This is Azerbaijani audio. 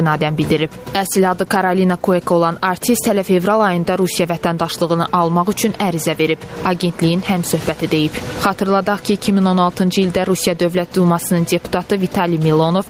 istinadən bildirib. Əsl adı Karolina Kueka olan artist hələ fevral ayında Rusiya vətəndaşlığını almaq üçün ərizə verib, agentliyin həmsöhbəti deyib. Xatırladaq ki, 2016-cı ildə Rusiya Dövlət Dumasının deputatı Vitali Milonov